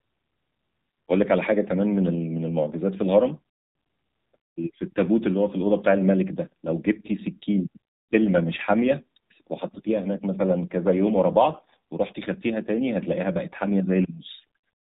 أقول لك على حاجة كمان من ال- من المعجزات في الهرم في التابوت اللي هو في الأوضة بتاع الملك ده لو جبتي سكين سلمة مش حامية وحطيتيها هناك مثلا كذا يوم ورا بعض ورحتي خدتيها تاني هتلاقيها بقت حامية زي الموس